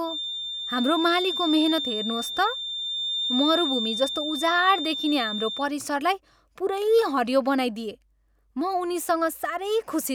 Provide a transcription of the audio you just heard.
हाम्रो मालीको मेहनत हेर्नुहोस् त! मरुभूमि जस्तो उजाड देखिने हाम्रो परिसरलाई पुरै हरियो बनाइदिए। म उनीसँग साह्रै खुसी